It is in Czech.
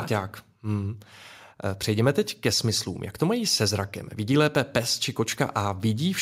parťák. Hmm. E, přejdeme teď ke smyslům. Jak to mají se zrakem? Vidí lépe pes či kočka a vidí